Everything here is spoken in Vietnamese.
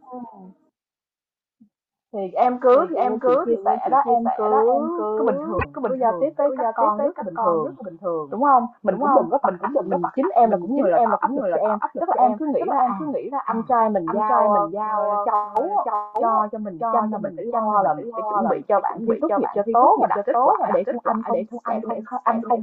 thì em cứ thì như chị chia sẻ đó, em cứ cứ bình thường, cứ giao tiếp với các con rất là bình thường, đúng không Mình cũng đừng có tạo áp mình chính em là cũng người là tạo áp lực cho em, tức là em cứ nghĩ là, à, anh trai mình giao, ơ, cháu cho cho mình chăm là mình phải lo là mình phải chuẩn bị cho bạn thi tốt nghiệp cho tốt và đạt kết quả để không anh không sẽ để kh anh không